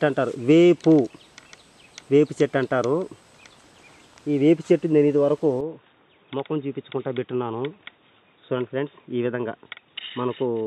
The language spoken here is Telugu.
అంటారు వేపు వేపు చెట్టు అంటారు ఈ వేపి చెట్టు నేను ఇది వరకు మొక్కను చూపించుకుంటా పెట్టున్నాను చూడండి ఫ్రెండ్స్ ఈ విధంగా మనకు